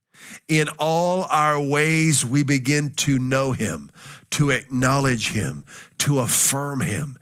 In all our ways, we begin to know Him, to acknowledge Him, to affirm Him,